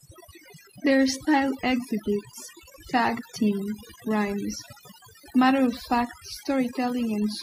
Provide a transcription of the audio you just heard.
Their style exhibits tag-team rhymes, matter-of-fact storytelling and a